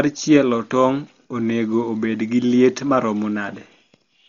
chielo tong onego obed gi liet marom nade